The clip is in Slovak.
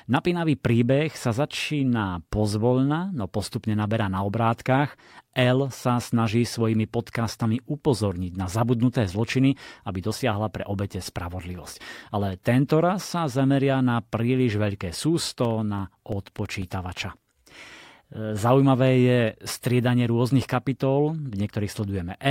Napínavý príbeh sa začína pozvolna, no postupne naberá na obrátkach. L sa snaží svojimi podcastami upozorniť na zabudnuté zločiny, aby dosiahla pre obete spravodlivosť. Ale tento raz sa zameria na príliš veľké sústo, na odpočítavača. E, zaujímavé je striedanie rôznych kapitol, v niektorých sledujeme